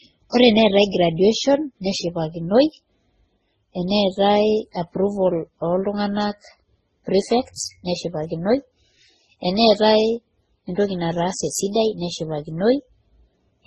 Ore eneetai graduation neshipai eneetai approval oltung'anak prefects neshipakinoi eneetai entoki nataase sidai neshipakinoi